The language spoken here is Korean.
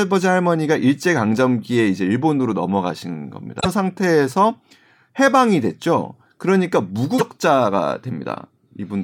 할머니가 일제 강점기에 이제 일본으로 넘어가신 겁니다. 상태에서 해방이 됐죠. 그러니까 무국적자가 됩니다. 이분들